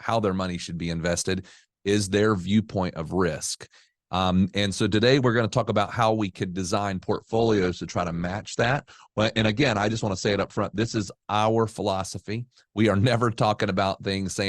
how their money should be invested is their viewpoint of risk. Um, and so today we're going to talk about how we can design portfolios to try to match that. And again, I just want to say it up front. This is our philosophy. We are never talking about things saying